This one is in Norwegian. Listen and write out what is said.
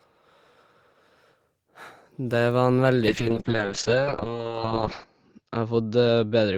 Det var en veldig fin opplevelse, og jeg har fått bedre